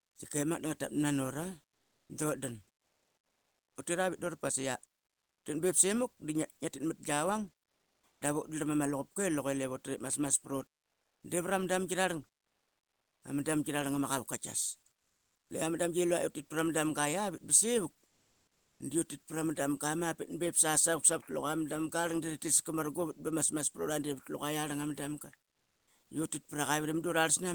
Tkikep magat dangra dapblamna nora utir avit durpas utit bip simul di ngia tit mat gavang davut drlam ama luqupka lep util ip masmas prot divrama damgi ararlang prama damgi ararlang ama kavuk katkias. Luia ma damgi lua utit prama damga lavit basevuk diutit prama damga irlang bip sasavuk savat luqu iarlang ama damga i ratiska ma. Ruguvat ba masmas prota di vat luqu iarlang ama damga. Utit pravka avit imaidu ararlas namak